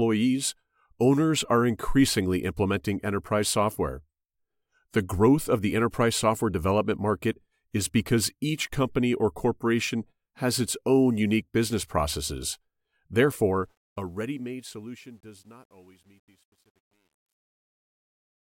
employees, owners are increasingly implementing enterprise software. The growth of the enterprise software development market is because each company or corporation has its own unique business processes. Therefore, a ready made solution does not always meet these specific needs. Thus,